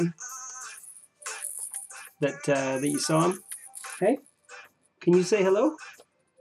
that uh, that you saw him. Hey, can you say hello?